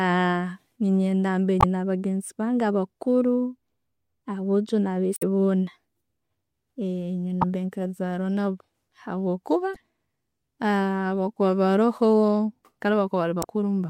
neyenda mbe nabagenzi bange, abakuru, aboojo naibaisiki boona, nemba mbe nka kazarwa nabo habwokuba bwebakuba baroho, bali bakuru,